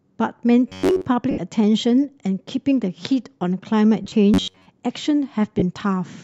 but maintaining public attention and keeping the heat on climate change action have been tough